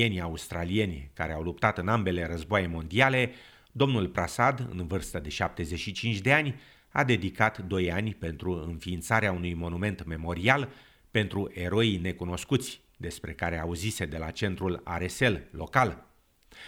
australieni care au luptat în ambele războaie mondiale, domnul Prasad, în vârstă de 75 de ani, a dedicat doi ani pentru înființarea unui monument memorial pentru eroii necunoscuți, despre care auzise de la centrul Aresel local.